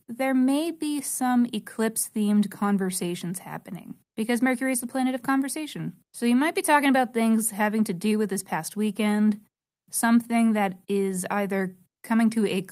there may be some eclipse themed conversations happening because Mercury is the planet of conversation. So you might be talking about things having to do with this past weekend, something that is either coming to a